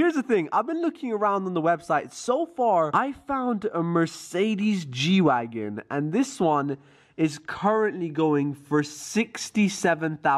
here's the thing. I've been looking around on the website. So far, I found a Mercedes G-Wagon and this one is currently going for 67,000